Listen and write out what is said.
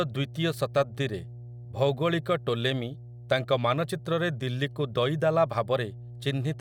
ଦ୍ୱିତୀୟ ଶତାବ୍ଦୀରେ ଭୌଗୋଳିକ ଟୋଲେମି ତାଙ୍କ ମାନଚିତ୍ରରେ ଦିଲ୍ଲୀକୁ ଦଇଦାଲା ଭାବରେ ଚିହ୍ନିତ